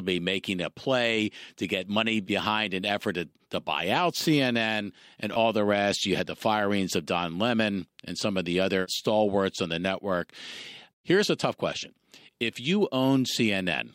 making a play to get money behind an effort to, to buy out CNN and all the rest. You had the firings of Don Lemon and some of the other stalwarts on the network. Here's a tough question If you own CNN,